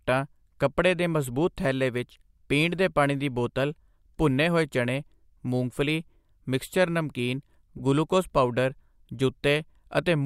ਕੱਪੜੇ ਦੇ ਮਜ਼ਬੂਤ ਥੈਲੇ ਵਿੱਚ ਪੀਣ ਦੇ ਪਾਣੀ ਦੀ ਬੋਤਲ, ਭੁੰਨੇ ਹੋਏ ਚਣੇ, ਮੂੰਗਫਲੀ, ਮਿਕਸਚਰ ਨਮਕੀਨ, ਗੁਲੂਕੋਜ਼ ਪਾਊਡਰ, ਜੁੱਤੇ ਅਤੇ